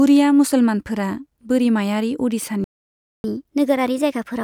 उड़िया मुसलमानफोरा बोरिमायारि अडिशानि नोगोरारि जायगाफोराव